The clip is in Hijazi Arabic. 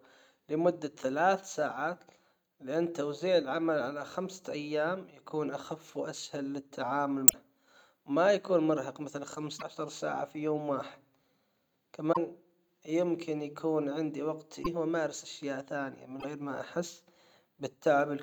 لمدة ثلاث ساعات لان توزيع العمل على خمسة ايام يكون اخف واسهل للتعامل معه ما يكون مرهق مثلا خمسة عشر ساعة في يوم واحد كمان يمكن يكون عندي وقت فيه وامارس اشياء ثانية من غير ما احس بالتعب